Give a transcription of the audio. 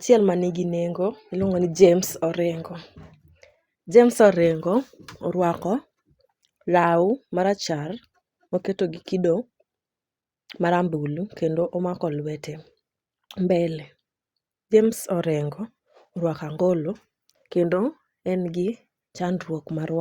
achiel manigi nengo iluongo ni James Orengo. James Orengo orwako law marachar oketo gi kido marambulu kendo omako lwete mbele. James Orengo orwako angolo kendo en gi chandruok mar